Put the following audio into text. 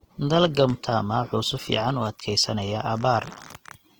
Dalagga mtama wuxuu si fiican u adkeysanayaa abaar.